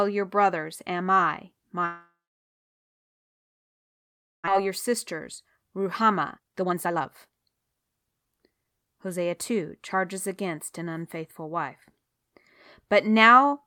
your brothers Ammi, my call your sisters Ruhamah, the ones I love. Hosea 2 charges against an unfaithful wife. But now